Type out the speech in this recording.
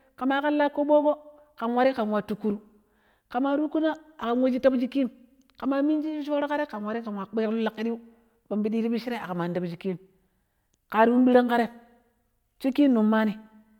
ƙema ƙan la koboƙo ƙen wari ƙen wa tukkuru ƙema tukkina aƙam we shira tabu shɨƙkim kema minji yun shuran ƙa te ken wari ƙen nwa kpiƙillu laƙƙiɗiu ɓampidi ti picchire a ƙaama ntabu shiƙim, kari yun birang ƙa tem shiƙƙi nummani